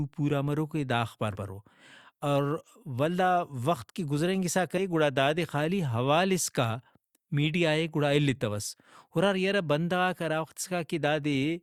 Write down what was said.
پورا مرو کہ دا اخبار برو۔ اور ولدا وخت کہ گزرینگسا کرے گڑا دادے خالی حوال اسکا میڈیائے گڑا التوس۔ ہُرار یرہ بندغاک ہرا وختسکا کہ دادے